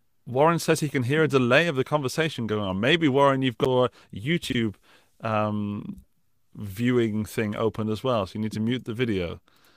Warren says he can hear a delay of the conversation going on. Maybe Warren, you've got your YouTube um, viewing thing open as well, so you need to mute the video.